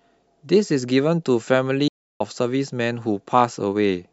this is given to families of servicemen who pass away